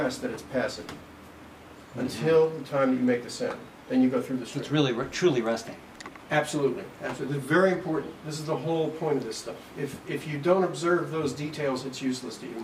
time that you make the sound. Then you go through the It's really, re truly resting. Absolutely, absolutely. They're very important. This is the whole point of this stuff. If if you don't observe those details, it's useless to even